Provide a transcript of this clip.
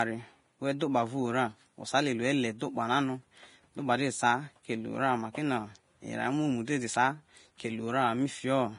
re we wo edho kpa evao wu ra osei lele owo le edhokpa na no edhokpa sae kele uwo ra ha era muomu dede esa kele uwo raha mifio